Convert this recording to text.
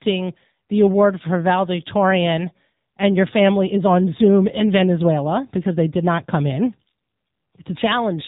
the award for valedictorian and your family is on Zoom in Venezuela because they did not come in. It's a challenge